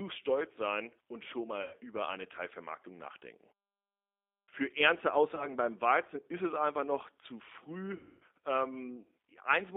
zu stolz sein und schon mal über eine Teilvermarktung nachdenken für ernste Aussagen beim Weizen ist es einfach noch zu früh. Ähm, eins